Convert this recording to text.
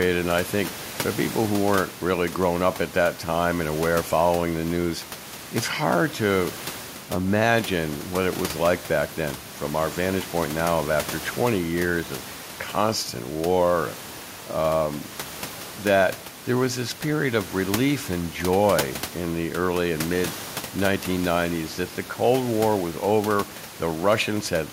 And I think for people who weren't really grown up at that time and aware following the news, it's hard to imagine what it was like back then from our vantage point now of after 20 years of constant war um, that there was this period of relief and joy in the early and mid 1990s that the Cold War was over, the Russians had